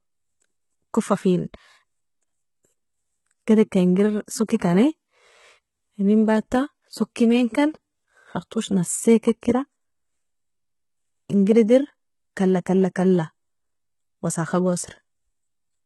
kofafen kedika inger sokikani inenbata sokimainkan khartosh nasekikera inger ider kala, kala, kala wasakhaga oser.